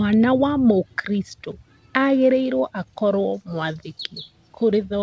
Mwana wa mũkristo agĩrĩirwo akorwo mwathĩki kũrĩ